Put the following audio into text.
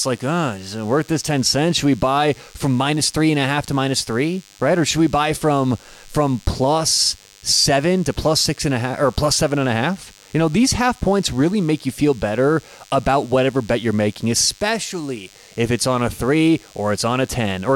like, uh, is it worth this ten cents? Should we buy from minus three and a half to minus three, right? Or should we buy from from plus seven to plus six and a half or plus seven and a half? You know, these half points really make you feel better about whatever bet you're making, especially if it's on a three or it's on a 10 or